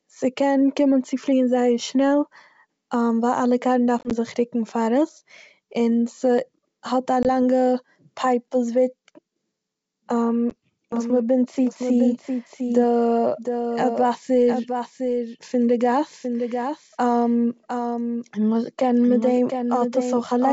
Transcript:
ס'קען קומען צו פליען זייער שנעל ווייל אלע קארן דארפן זיך ריקן פאר עס, און ס'האט א לאנגע פייפ וואס ווערט וואס מ'בינדט צו צו די א- וואסער פון די גאס און מ'קען מיט דעם האט עס אויך א